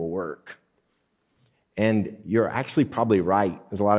will work. And you're actually probably right. There's a lot